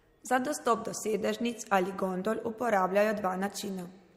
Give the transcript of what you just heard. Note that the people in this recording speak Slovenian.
Za dostop do sedežnic ali gondol uporabljajo dva načina.